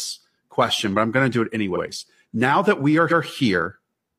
question, but I'm going to do it anyways. Now that we are here